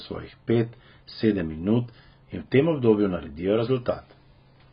svojih pet, sedem minut in v tem obdobju naredijo rezultat.